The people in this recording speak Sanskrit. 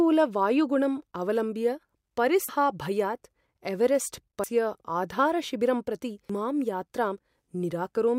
प्रतिकूलवायुगुणम् अवलम्ब्य, परिस्थित्याः भयात् एवेरेस्ट् पर्वतस्य आधारशिबिरं प्रति इमां यात्रां निराकरोमि